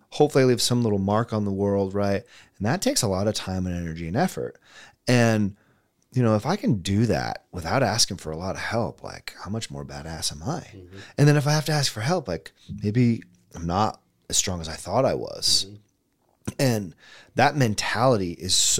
Hopefully, I leave some little mark on the world, right? And that takes a lot of time and energy and effort. And you know, if I can do that without asking for a lot of help, like how much more badass am I? Mm-hmm. And then if I have to ask for help, like maybe I'm not as strong as I thought I was. Mm-hmm. And that mentality is